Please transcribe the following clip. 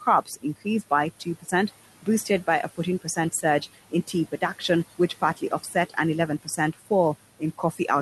crops increased by 2%, boosted by a 14% surge in tea production, which partly offset an 11% fall in coffee